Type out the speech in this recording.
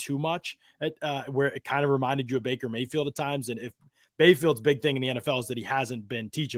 too much, at, uh, where it kind of reminded you of Baker Mayfield at times. And if Mayfield's big thing in the NFL is that he hasn't been